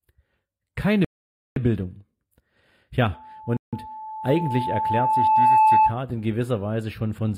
Keine Bildung. Ja, und eigentlich erklärt sich dieses Zitat in gewisser Weise schon von